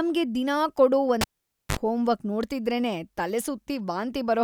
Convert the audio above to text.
ನಮ್ಗೆ ದಿನಾ ಕೊಡೋ ಹೋಮ್ವರ್ಕ್ ನೋಡ್ತಿದ್ರೇನೇ ತಲೆಸುತ್ತಿ ವಾಂತಿ ಬರೋ